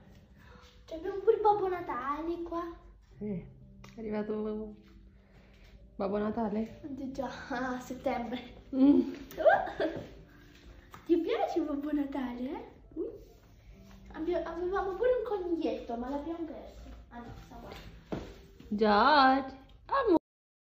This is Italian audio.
Babbo Natale qua. Eh, è arrivato Babbo Natale? già, a settembre. Mm. Ti piace Babbo Natale? Eh? Mm. Avevamo pure un coniglietto, ma l'abbiamo perso. Ah no, sta qua. George,